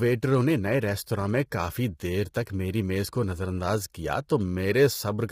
ویٹروں نے نئے ریستوراں میں کافی دیر تک میری میز کو نظر انداز کیا تو میرے صبر